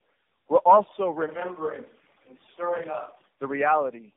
we're also remembering and stirring up the reality